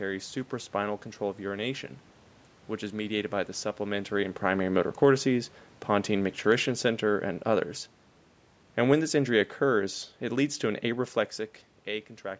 supraspinal control of urination, which is mediated by the supplementary and primary motor cortices, pontine micturition center, and others. And when this injury occurs, it leads to an areflexic, acontractile